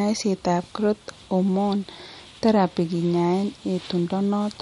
kanyaiset ab Growth hormone therapy kinyaen etundo noton